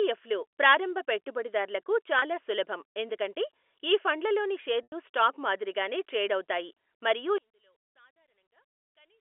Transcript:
ETF లు ప్రారంభ పెట్టుబడిదారులకు చాలా సులభం ఎందుకంటే ఈ ఫండ్లలోని షేర్లు స్టాక్ మాదిరిగానే ట్రేడ్ అవుతాయి మరియు ఇందులో సాధారణంగా కనీస